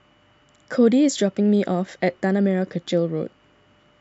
Codey is dropping me off at Tanah Merah Kechil Road